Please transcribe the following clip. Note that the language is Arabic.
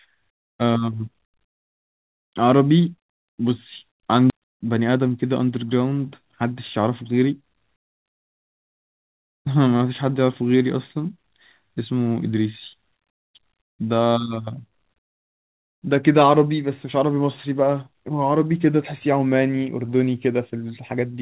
آه. عربي بصي عندي بني ادم كده اندر جراوند محدش يعرفه غيري ما فيش حد يعرفه غيري اصلا اسمه ادريسي ده ده كده عربي بس مش عربي مصري بقى هو عربي كده تحسيه عماني اردني كده في الحاجات دي